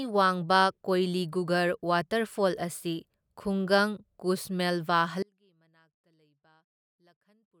ꯋꯥꯡꯕ ꯀꯣꯏꯂꯤꯘꯨꯒꯔ ꯋꯥꯇꯔꯐꯣꯜ ꯑꯁꯤ ꯈꯨꯡꯒꯪ ꯀꯨꯁꯃꯦꯜꯕꯥꯍꯜꯒꯤ ꯂꯈꯟꯄꯨꯔꯗ